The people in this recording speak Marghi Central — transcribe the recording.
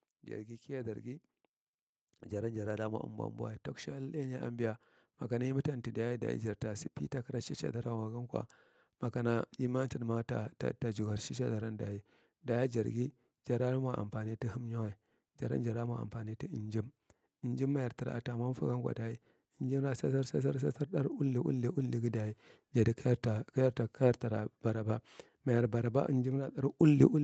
jargi kiyaargi jaran jaradda mwa umbwa, umbwawa takshall ɗainya abi. Mallan imi tan ta ɗyuye dayi jata si pi tak ara shishidararwa gankwa makana yimi antaɗma ta, ta jugwar shishi dara. Dayi, dayi jargi, jara danwa ampani ta hamnyawa, jaran jaramwa ampani ta umjim umjim mayar ta marfagankwa dayi, umjimra sasar, sasar, sasar ɗar uldi, uldi uldidagi dayi jadi katata, kaya tara baraba. Mayar baraba umjimra dar uldi, uldi, uldigi dayi jadikata, kafartd, kayartara baraba, mayar baraba umjimgara uldi, uldi, uldi,